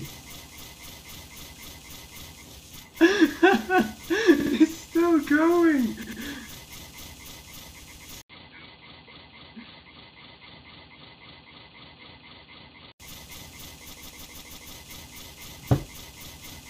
it's still going!